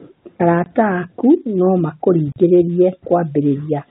Arata aaku no makũringĩrĩrie kwambĩrĩria